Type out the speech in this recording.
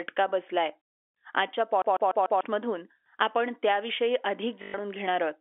झटका बसलाय आजच्या पॉडकास्टमधून आपण त्याविषयी अधिक जाणून घेणार आहोत